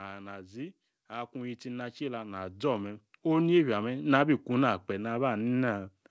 nazi akung yitsi nina chieta nazi ome ong niefya me̱ nabi kuna kpe naba ani